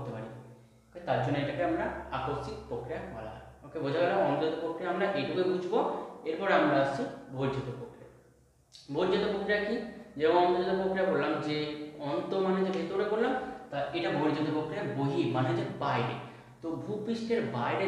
পারি তার জন্য এটাকে আমরা আকস্মিক প্রক্রিয়া বলা হয় ওকে বোঝা গেলাম অন্তর্জাত প্রক্রিয়া আমরা এইটুকু বুঝবো এরপরে আমরা আসছি বর্জিত প্রক্রিয়া বর্জিত প্রক্রিয়া কি যেমন অন্তর্জাত প্রক্রিয়া বললাম যে অন্ত মানে যে ভেতরে করলাম তা এটা বর্জিত প্রক্রিয়া বহি মানে যে বাইরে তো ভূপৃষ্ঠের বাইরে